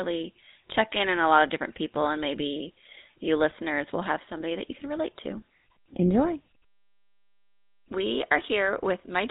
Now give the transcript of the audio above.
really check in on a lot of different people and maybe you listeners will have somebody that you can relate to. Enjoy. We are here with my